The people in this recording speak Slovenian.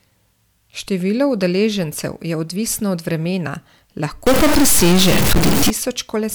Število udeležencev je odvisno od vremena, lahko pa preseže tudi tisoč